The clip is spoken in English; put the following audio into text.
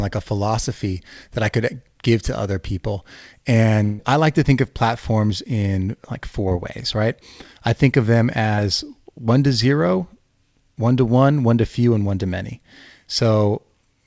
like a philosophy that I could give to other people. And I like to think of platforms in like four ways, right? I think of them as one to zero, one to one, one to few, and one to many. So,